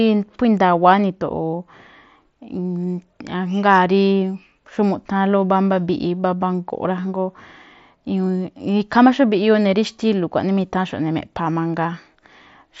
rí phú i̱nda̱wa̱á ni̱to̱ꞌo̱o̱, ajngáa rí xó mu̱ꞌtháánlóꞌ mbámbá mbiꞌi, mbámbá go̱nꞌ rá, jngó ikhaa máꞌ xó mbiꞌyuu ne rí xtílo̱, xkuaꞌnii máꞌ i̱tha̱ánxo̱ꞌ ne̱ rí me̱ꞌpha̱a̱ mangaa.